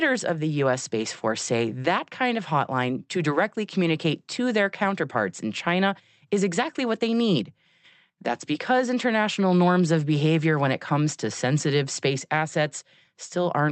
leaders of the US Space Force say that kind of hotline to directly communicate to their counterparts in China is exactly what they need. That's because international norms of behavior when it comes to sensitive space assets still aren't